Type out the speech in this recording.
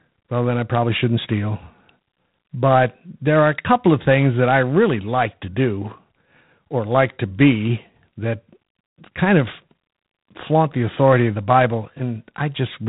well then I probably shouldn't steal. But there are a couple of things that I really like to do or like to be that kind of flaunt the authority of the Bible, and I just